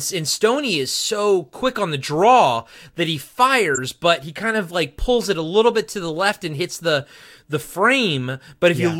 and stoney is so quick on the draw that he fires but he kind of like pulls it a little bit to the left and hits the the frame but if yeah. you